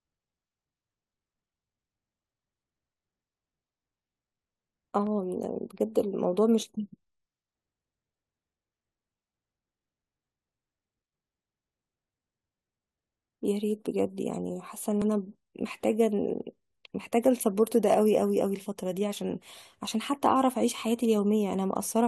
اه بجد الموضوع مش يا ريت بجد يعني حاسه ان انا محتاجه محتاجه السبورت ده قوي قوي قوي الفتره دي عشان عشان حتى اعرف اعيش حياتي اليوميه انا مقصره